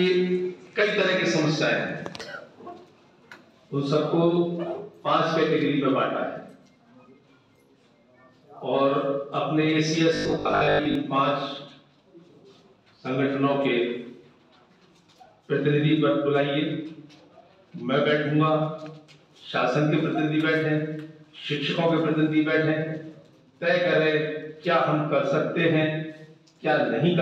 कई तरह की समस्याएं हैं उन सबको पांच कैटेगरी में बांटा है और अपने एसीएस को कहा है कि पांच संगठनों के प्रतिनिधि बुलाइए मैं बैठूंगा शासन के प्रतिनिधि बैठे शिक्षकों के प्रतिनिधि बैठे तय करें क्या हम कर सकते हैं क्या नहीं